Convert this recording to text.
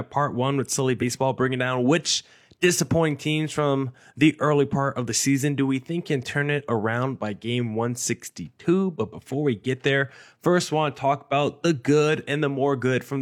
part one with Sully Baseball bringing down which – disappointing teams from the early part of the season. Do we think can turn it around by game 162? But before we get there, first want to talk about the good and the more good from